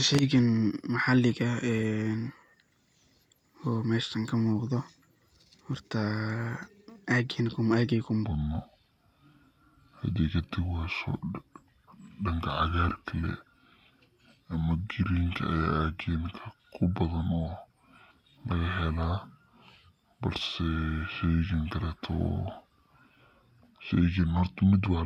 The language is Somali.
sheygan maxaliga ah oo meshan ka muqda ,horta ageyga kuma badno hadey katagi weyso danka cagarka ah ama greenka ah aya kubadan. Teda kale sheyga ani mesha